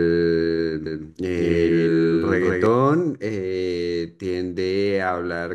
El, el reggaetón eh, tiende a hablar